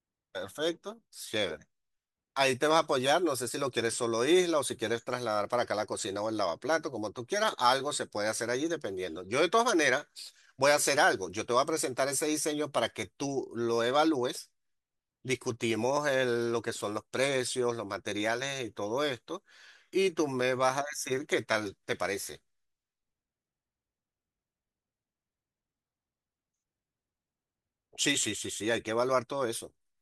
Perfecto. Chévere. Ahí te vas a apoyar, no sé si lo quieres solo isla o si quieres trasladar para acá la cocina o el lavaplato, como tú quieras, algo se puede hacer allí dependiendo. Yo de todas maneras voy a hacer algo, yo te voy a presentar ese diseño para que tú lo evalúes, discutimos el- lo que son los precios, los materiales y todo esto, y tú me vas a decir qué tal te parece. Sí, sí, sí, sí, hay que evaluar todo eso.